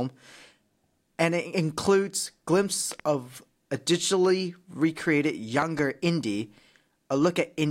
and it includes glimpses of a digitally recreated younger Indy, a look at